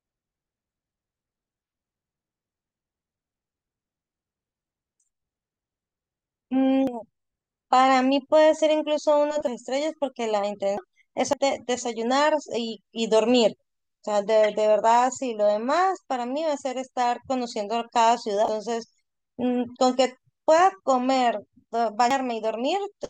Mm, Para mí puede ser incluso uno o tres estrellas porque la intención es solamente desayunar y, y dormir. O sea, de, de verdad, sí, lo demás para mí va a ser estar conociendo cada ciudad. Entonces, mm, con que pueda comer, do- bañarme y dormir,